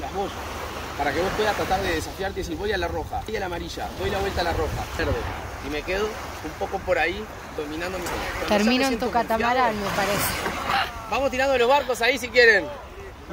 las boyas, para que vos puedas tratar de desafiarte y decir voy a la roja, ahí a la amarilla, doy la vuelta a la roja, verde y me quedo un poco por ahí dominando mi embarcación. termina en tu catamarán, me parece. Vamos tirando los barcos ahí si quieren.